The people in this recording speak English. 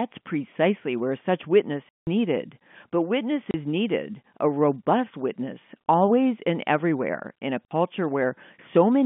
That's precisely where such witness needed. But witness is needed, a robust witness, always and everywhere, in a culture where so many